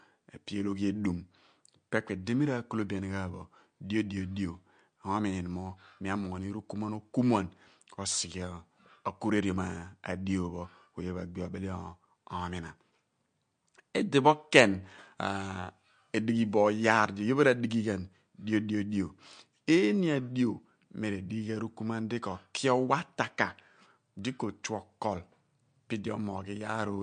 epe ologhi edum ipe ku idi mi raaolobian ghan bo diodio dio omin mo mi amoogh ni rukumuan okumuan osighe okureriom adiopho ku oye pho agbi loor obile oomina idipho ken edighi bo yaar di aye pho r'adighi ghan dio dio dio uni adio mi r'adighi ghan rukumuan di ko ki owa ataka di ko tu okol pidi omoogh iyaar ohle